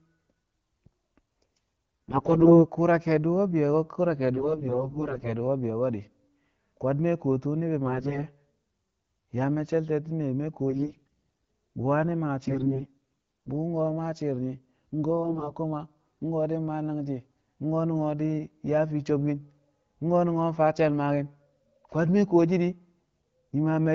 na ko̱du̱ ku̱u̱ra ke̱e̱di̱ we̱ bi̱yo̱ko̱ ku̱u̱ra ke̱e̱di̱ we̱ bi̱yo̱ko̱ ku̱u̱ra ke̱e̱di̱ we̱ bi̱yo̱ko̱ di̱ kwad me̱ kuwo tu̱u̱ ni̱bi̱ maashi̱ e̱. Yaa me̱cce̱l te̱ti̱me̱ mi̱ we̱ kuwo shi wani̱ maa shi̱i̱r nyi be wu̱ko̱ maa shi̱i̱r nyi wu̱ko̱ we̱ maa koma wu̱ko̱ di̱ maa nangji̱ wu̱ko̱ di̱ yaa fii sobkin wu̱ko̱ di̱ faa she̱l maaki̱n kwad mi̱ we̱ kuwo shi̱ di̱ mi̱ ma mi̱